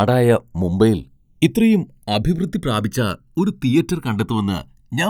നാടായ മുംബൈയിൽ ഇത്രയും അഭിവൃദ്ധി പ്രാപിച്ച ഒരു തിയറ്റർ കണ്ടെത്തുമെന്ന് ഞാൻ